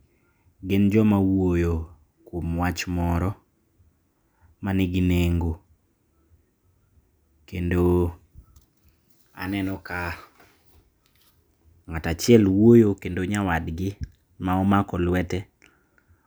gin joma wuoyo kuom wach moro manigi nengo, kendo aneno ka ng'ato achiel wuoyo kendo nyawadgi maomako lwete